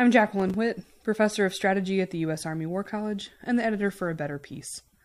I'm Jacqueline Whitt, professor of strategy at the U.S. Army War College and the editor for A Better Peace.